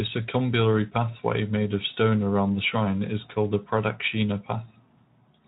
circumbulary pathway made of stone around the shrine is called the Pradakshina path.